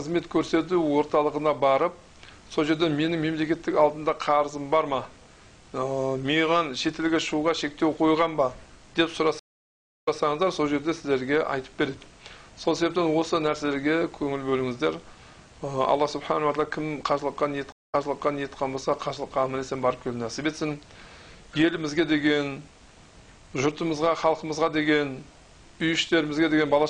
қызмет көрсету орталығына барып сол жерден менің мемлекеттік алдында қарызым бар ма э, маған шетелге шығуға шектеу қойған ба деп сұрасаңыздар сол жерде сіздерге айтып береді сол себептен осы нәрселерге көңіл бөліңіздер э, алла субханала тағала кім қажылыққа ниет қылған болса қажылыққа аман есен барып келуі нәсіп етсін елімізге деген жұртымызға халқымызға деген үй іштерімізге деген бала